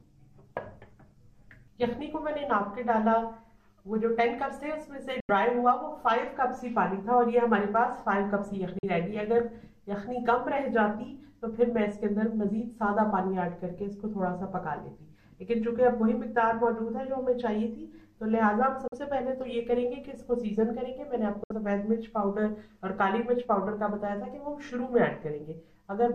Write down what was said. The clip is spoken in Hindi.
कप यखनी को मैंने नाप के डाला वो जो टेन कप्स थे उसमें से ड्राई हुआ वो फाइव कप्स ही पानी था और ये हमारे पास फाइव कप्स ही यखनी रहेगी अगर यखनी कम रह जाती तो फिर मैं इसके अंदर मज़ीद सादा पानी ऐड करके इसको थोड़ा सा पका लेती लेकिन चूंकि अब वही मकदार मौजूद है जो हमें चाहिए थी तो लिहाजा हम सबसे पहले तो ये करेंगे कि इसको सीजन करेंगे मैंने आपको सफ़ेद मिर्च पाउडर और काली मिर्च पाउडर का बताया था कि वो हम शुरू में ऐड करेंगे अगर